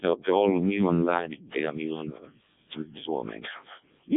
te olette ollut, milloin lähditte ja milloin tulitte Suomeen käymään?